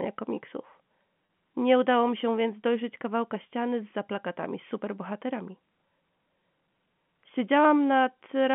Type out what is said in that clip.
komiksów. Nie udało mi się więc dojrzeć kawałka ściany z zaplakatami z superbohaterami. Siedziałam nad